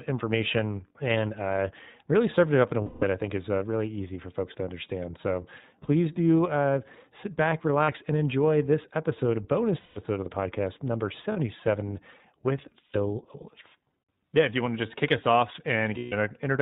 information and uh, really served it up in a that I think is uh, really easy for folks to understand. So please do uh, sit back, relax, and enjoy this episode, bonus episode of the podcast, number 77 with Phil Oliff yeah, if you want to just kick us off and give